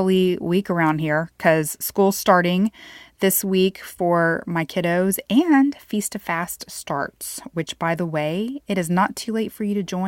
bustly week around here because school's starting this week for my kiddos and Feast of Fast starts, which, by the way, it is not too late for you to join